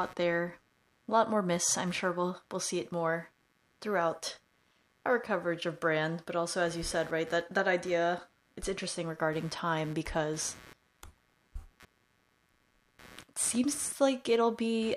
there. A lot more myths. I'm sure we'll we'll see it more throughout our coverage of Bran, but also as you said, right, that that idea it's interesting regarding time because seems like it'll be